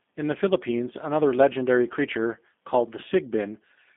In the Philippines, another legendary creature called the Sigbin